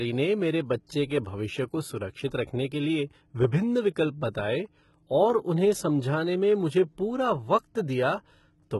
ने मेरे बच्चे के भविष्य को सुरक्षित रखने के लिए विभिन्न विकल्प बताए और उन्हें समझाने सें मुझे पूरा वक्त दिया तो